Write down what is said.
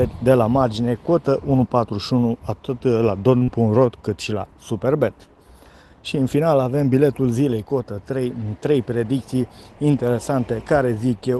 de la margine cotă 1.41 atât la Don.ro cât și la Superbet. Și în final avem biletul zilei, cotă 3, 3 predicții interesante care, zic eu,